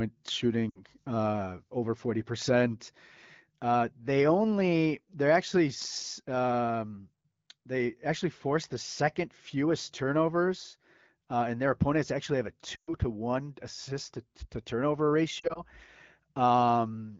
shooting, uh, over forty percent. Uh, they only they're actually um, they actually force the second fewest turnovers, uh, and their opponents actually have a two to one assist to, to turnover ratio. Um,